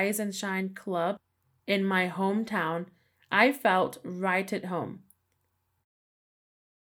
and Shine Club in my hometown, I felt right at home. Just a